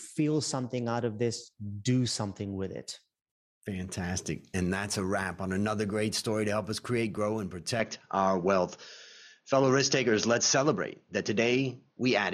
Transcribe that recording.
feel something out of this, do something with it. Fantastic. And that's a wrap on another great story to help us create, grow, and protect our wealth. Fellow risk takers, let's celebrate that today we added